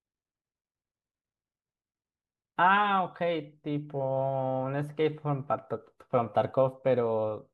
Ah, ok, tipo un Escape from, Tarto- from Tarkov, pero...